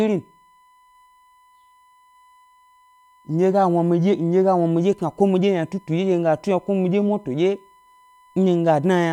byiri n, ndye ga wna midye ndye wna midye kna ko midye ynatutu ndye mi ga tu yna, ko midye mwato dye ndye mi ga dna